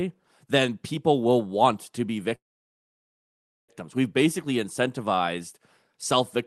then people will want to be victims. We've basically incentivized self